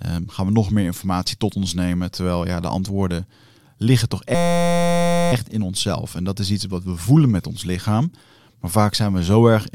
Ehm, gaan we nog meer informatie tot ons nemen. Terwijl ja, de antwoorden liggen toch echt in onszelf. En dat is iets wat we voelen met ons lichaam. Maar vaak zijn we zo erg